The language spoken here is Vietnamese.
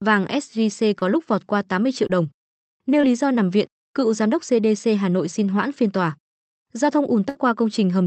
vàng SJC có lúc vọt qua 80 triệu đồng. Nêu lý do nằm viện, cựu giám đốc CDC Hà Nội xin hoãn phiên tòa. Giao thông ùn tắc qua công trình hầm